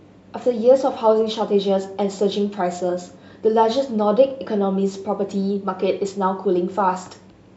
after years of housing shortages and surging prices the largest Nordic economy's property market is now cooling fast